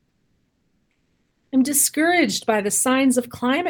I'm discouraged by the signs of climate